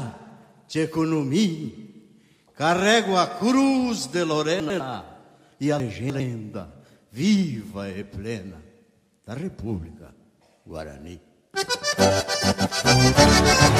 de economia, carrego a cruz de Lorena e a legenda viva e plena da República Guarani. Música